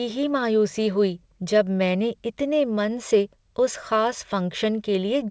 ही मायूसी हुई जब मैंने इतने मन से उस खास फंक्शन के लिए